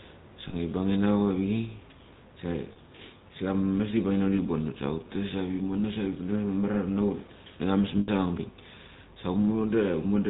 Sa ibangin amek avichei sa mesmes sa ibanginamek dari pon hut sahutes avimono sahut pilun ia mamar naut necha mesmes a vanbik, sa umo, umo do